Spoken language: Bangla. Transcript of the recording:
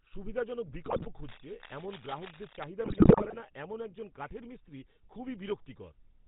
সুবিধাজনক বিকল্প খুঁজছে এমন গ্রাহকদের চাহিদা মেটাতে পারে না এমন একজন কাঠের মিস্ত্রি খুবই বিরক্তিকর।